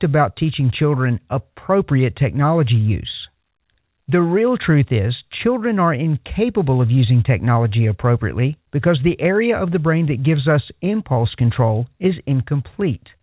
about teaching children appropriate technology use. The real truth is, children are incapable of using technology appropriately because the area of the brain that gives us impulse control is incomplete.